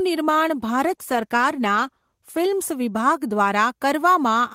નિર્માણ ભારત સરકારના ફિલ્મ્સ વિભાગ દ્વારા કરવામાં